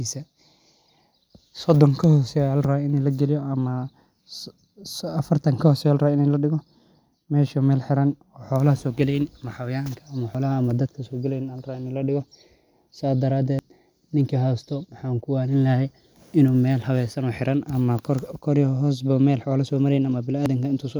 rawo meel afartan ka hoseso meel xolaha ama dadka sogaleyni